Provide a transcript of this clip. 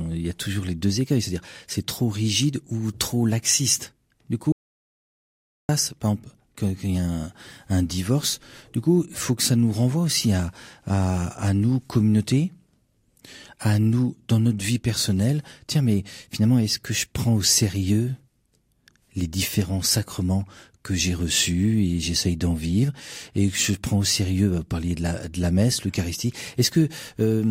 y a toujours les deux écueils, c'est-à-dire c'est trop rigide ou trop laxiste. Du coup, passe, par exemple, qu'il y a un, divorce, du coup, il faut que ça nous renvoie aussi à, à, à nous, communauté, à nous dans notre vie personnelle. Tiens, mais finalement, est-ce que je prends au sérieux les différents sacrements que j'ai reçus et j'essaye d'en vivre et que je prends au sérieux vous de la messe l'eucharistie est-ce que euh,